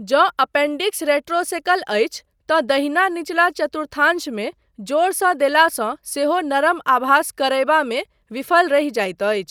जँ appendix retrocaecal अछि तँ दहिना निचला चतुर्थांशमे जोरसँ देलासँ सेहो नरम आभास करयबामे विफल रहि जाइत अछि।